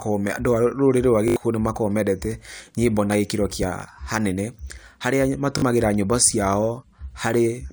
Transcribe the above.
makoragwo me andũ a rũrĩrĩ rwa gĩkũyũ nĩ makoragwo mendete nyĩmbo na gĩkĩro kĩa hanene, harĩa matũmagira nyĩmbo ciao harĩ